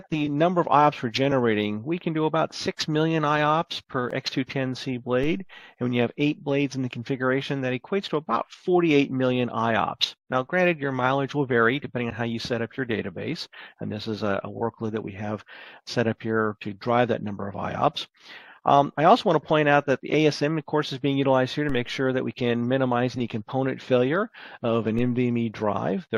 the number of IOPS we're generating, we can do about 6 million IOPS per X210C blade. And when you have eight blades in the configuration, that equates to about 48 million IOPS. Now, granted, your mileage will vary depending on how you set up your database. And this is a, a workload that we have set up here to drive that number of IOPS. Um, I also want to point out that the ASM, of course, is being utilized here to make sure that we can minimize any component failure of an NVMe drive,